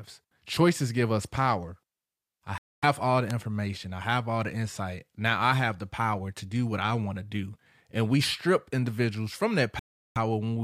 Choices give us power. I have all the information, I have all the insight. Now I have the power to do what I want to do. And we strip individuals from that power when